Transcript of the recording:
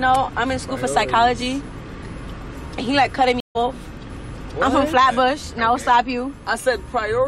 know? I'm in school for psychology. And he like cutting me off what? I'm from Flatbush, and I will slap you. I said priorities.